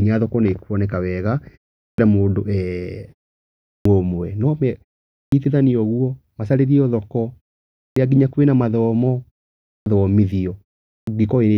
nginya thoko nĩ ĩkuoneka wega mũndũ e ũmwe ũmwe. Manyitithanio ũguo, macarĩrio thoko, ĩrĩa nginya kwĩna mathomo magathomithio. ĩngĩkorwo ĩrĩ